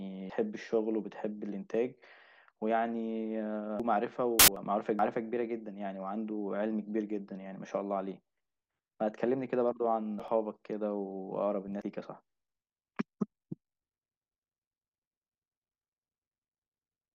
يعني بتحب الشغل وبتحب الإنتاج ويعني آه، معرفة ومعرفة كبيرة، معرفة كبيرة جدا يعني وعنده علم كبير جدا يعني ما شاء الله عليه ما تكلمني كده برضو عن صحابك كده وأقرب ليك يا صاحبي